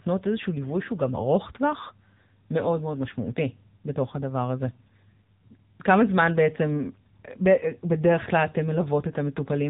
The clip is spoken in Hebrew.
נותנות איזשהו ליווי שהוא גם ארוך טווח, מאוד מאוד משמעותי בתוך הדבר הזה. כמה זמן בעצם, ב, בדרך כלל אתן מלוות את המטופלים?